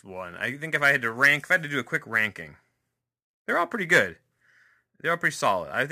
one i think if i had to rank if i had to do a quick ranking they're all pretty good they are pretty solid. I